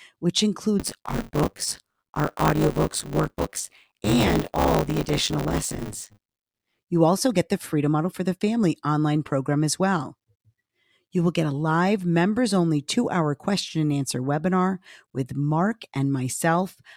which includes our books, our audiobooks, workbooks, and all the additional lessons. You also get the Freedom Model for the Family online program as well. You will get a live members only two hour question and answer webinar with Mark and myself